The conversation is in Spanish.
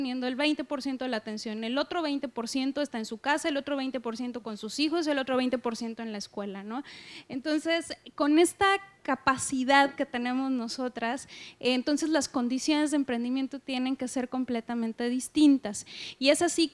poniendo el 20% de la atención, el otro 20% está en su casa, el otro 20% con sus hijos, el otro 20% en la escuela, ¿no? Entonces, con esta capacidad que tenemos nosotras, eh, entonces las condiciones de emprendimiento tienen que ser completamente distintas. Y es así